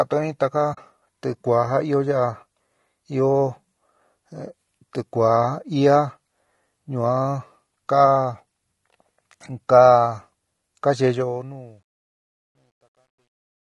ka'anto jin taka tikuaá ja ɨó ya'a ɨó tikuaá ia yua ka ka ka yeéyo nuu taka nteyu nu